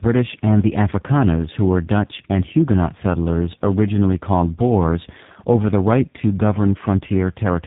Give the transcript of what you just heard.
British and the Afrikaners, who were Dutch and Huguenot settlers originally called Boers, over the right to govern frontier